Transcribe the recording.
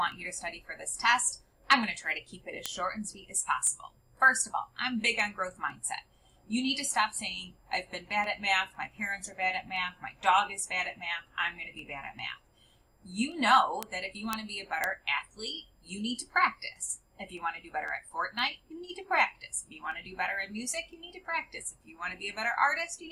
want you to study for this test. I'm going to try to keep it as short and sweet as possible. First of all, I'm big on growth mindset. You need to stop saying, I've been bad at math, my parents are bad at math, my dog is bad at math, I'm going to be bad at math. You know that if you want to be a better athlete, you need to practice. If you want to do better at Fortnite, you need to practice. If you want to do better at music, you need to practice. If you want to be a better artist, you